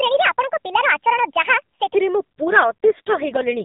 ଶ୍ରେଣୀରେ ଆପଣଙ୍କ ପିଲାର ଆଚରଣ ଯାହା, ସେଥିରେ ମୁଁ ପୂରା ଅତିଷ୍ଠ ହେଇଗଲିଣି!